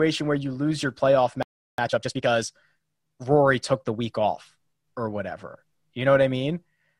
where you lose your playoff matchup just because Rory took the week off or whatever. You know what I mean?